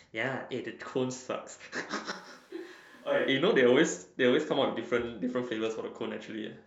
ya at the cone sucks alright you know they always they always come up with different flavors for the cone actually